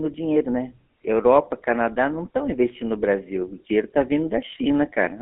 o dinheiro, né? Europa, Canadá não estão investindo no Brasil. O dinheiro está vindo da China, cara.